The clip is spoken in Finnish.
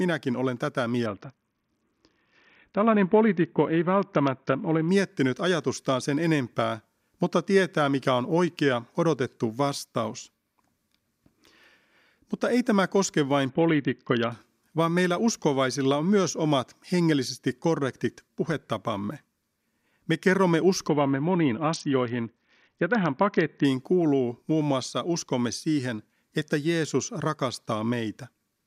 minäkin olen tätä mieltä. Tällainen poliitikko ei välttämättä ole miettinyt ajatustaan sen enempää, mutta tietää mikä on oikea odotettu vastaus. Mutta ei tämä koske vain poliitikkoja, vaan meillä uskovaisilla on myös omat hengellisesti korrektit puhetapamme. Me kerromme uskovamme moniin asioihin, ja tähän pakettiin kuuluu muun muassa uskomme siihen, että Jeesus rakastaa meitä.